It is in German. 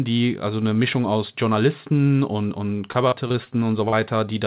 die, also eine Mischung aus Journalisten und, und Kabarettisten und so weiter, die